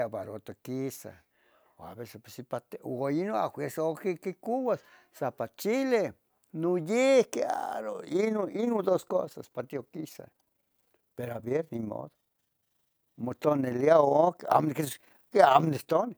baruto quisa, uan aveces ipati, uan inon afuerza oc quiquicouas sa pachili, noyihqui aro, inon, inon dos cosas patiyuh quisa, pero a ver, nimodo. Motlonialia amo niquitos yeh amo nintlani,